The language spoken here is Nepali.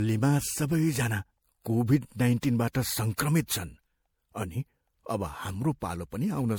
गल्लीमा सबैजना कोभिड नाइन्टिनबाट सङ्क्रमित छन् अनि अब हाम्रो पालो पनि आउन